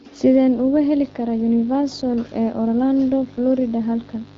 Sideen uga heli karaa Universal ee orlando florida halkan